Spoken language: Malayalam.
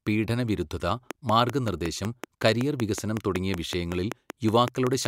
പീഡന വിരുദ്ധത, മാർഗനിർദേശം, കരിയർ വികസനം തുടങ്ങിയ വിഷയങ്ങളിൽ യുവാക്കളുടെ